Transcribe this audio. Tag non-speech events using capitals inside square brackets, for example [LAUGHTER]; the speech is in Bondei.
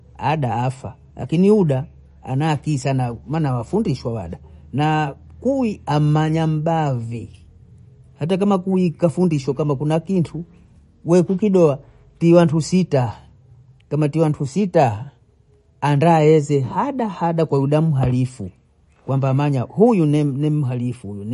ada afa lakini uda ana akii sana [HESITATION] maana wafundishwa wada, na kuyi ammanya mbavi, hata kama kuyi kafundishwa kwamba kuna kintu wenkikiboya kiwa ntu sita, kamati ya ntu sita anda heze habahaba kweuda muharifu, kwamba amanya huyu ni [HESITATION] muharifu huyu